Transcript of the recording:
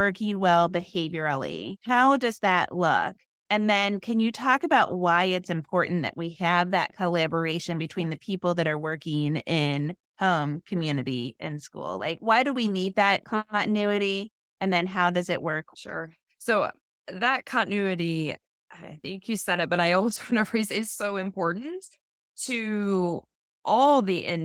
working well behaviorally, how does that look? And then can you talk about why it's important that we have that collaboration between the people that are working in home, community, and school? Like, why do we need that continuity? And then how does it work? Sure. So that continuity, I think you said it, but I also want to phrase is so important to all the